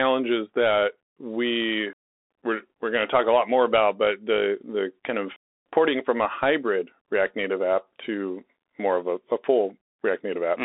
challenges that we we're we're going to talk a lot more about, but the the kind of porting from a hybrid React Native app to more of a, a full React Native app.